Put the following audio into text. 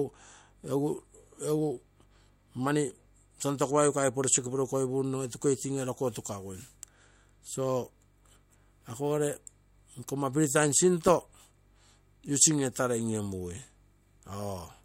mani tontokaisu iko aike porukoipunno, educating erakugu otukagui. so akogere nkomma free time sinto using etarei in lomusui oo.